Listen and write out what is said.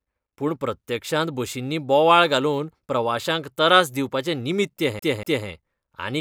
पूण प्रत्यक्षांत बशींनी बोवाळ घालून प्रवाश्यांक तरास दिवपाचें निमित्य हें, आनीक